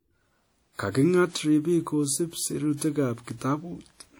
Kakingat ripik kosup sirutik ap kitaput